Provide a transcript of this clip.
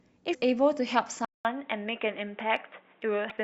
if able to help someone and make an impact it would